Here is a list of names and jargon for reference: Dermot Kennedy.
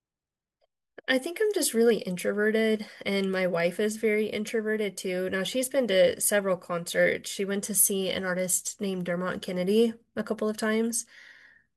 I think I'm just really introverted, and my wife is very introverted too. Now, she's been to several concerts. She went to see an artist named Dermot Kennedy a couple of times.